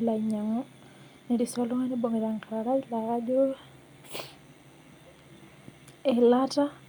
nelo ainyang'u netii sii oltungani oibung'ita inkararai kajo eilata,